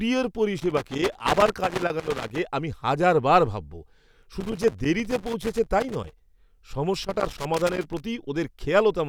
Courier পরিষেবাকে আবার কাজে লাগানোর আগে আমি হাজারবার ভাববো। শুধু যে দেরিতে পৌঁছেছে তাই নয়, সমস্যাটার সমাধানের প্রতি ওদের খেয়ালও তেমন